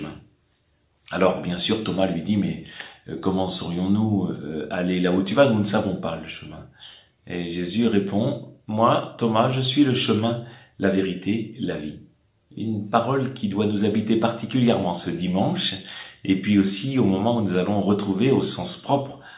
Alors bien sûr, Thomas lui dit, mais euh, comment saurions-nous aller là où tu vas Nous ne savons pas le chemin. Et Jésus répond, moi, Thomas, je suis le chemin la vérité, la vie. Une parole qui doit nous habiter particulièrement ce dimanche, et puis aussi au moment où nous allons retrouver au sens propre